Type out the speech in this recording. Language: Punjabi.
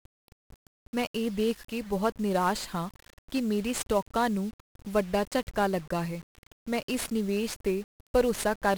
ਮੈਂ ਇਹ ਦੇਖ ਕੇ ਬਹੁਤ ਨਿਰਾਸ਼ ਹਾਂ ਕੀ ਮੇਰੇ ਸਟਾਕਾਂ ਨੂੰ ਵੱਡਾ ਝਟਕਾ ਲੱਗਾ ਹੈ। ਮੈਂ ਇਸ ਨਿਵੇਸ਼ 'ਤੇ ਭਰੋਸਾ ਕਰ